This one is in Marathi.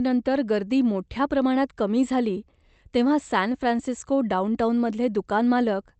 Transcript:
गर्दी मोठ्या प्रमाणात कमी झाली तेव्हा सॅन फ्रान्सिस्को डाउनटाउनमधले दुकान मालक